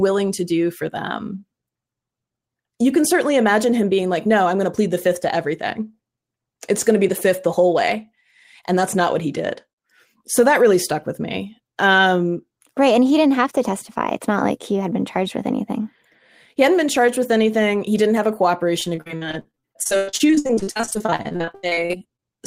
willing to do for them you can certainly imagine him being like no i'm going to plead the fifth to everything it's going to be the fifth the whole way and that's not what he did so that really stuck with me um, right. And he didn't have to testify. It's not like he had been charged with anything. He hadn't been charged with anything. He didn't have a cooperation agreement. So choosing to testify in that way